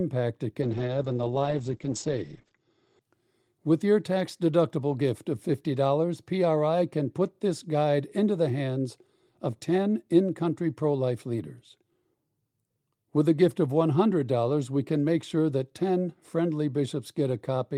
impact it can have and the lives it can save. With your tax deductible gift of $50, PRI can put this guide into the hands of 10 in country pro life leaders. With a gift of $100, we can make sure that 10 friendly bishops get a copy